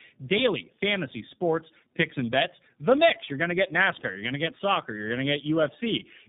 Daily fantasy sports picks and bets, the mix. You're going to get NASCAR, you're going to get soccer, you're going to get UFC,